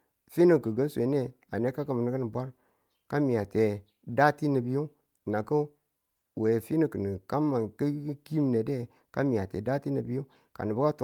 finu ki̱n ka swanne a ne kaki̱ming ki̱ning bwar ka miyate dati nibumu. ka nibu ka